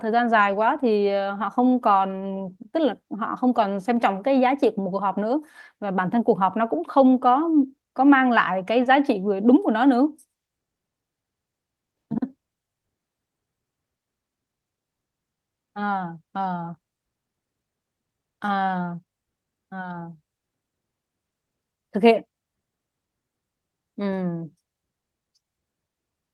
thời gian dài quá thì ờ, họ không còn tức là họ không còn xem trọng cái giá trị của một cuộc họp nữa và bản thân cuộc họp nó cũng không có có mang lại cái giá trị vừa đúng của nó nữa. À, à, à, à. Thực hiện. Ừ.